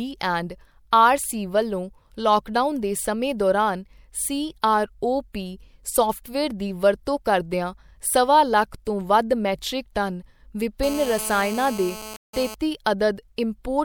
and RC ਵੱਲੋਂ lockdown ਦੇ ਸਮੇਂ ਦੌਰਾਨ ਸੀਆਰਓਪੀ ਸੌਫ਼ਟਵੇਅਰ ਦੀ ਵਰਤੋਂ ਕਰਦਿਆਂ ਸਵਾ ਲੱਖ ਤੋਂ ਵੱਧ ਮੀਟ੍ਰਿਕ ਟਨ ਵਿਭਿੰਨ ਰਸਾਇਣਾਂ ਦੇ ਤੇਤੀ ਅਦਦ ਇੰਪੋਰਟ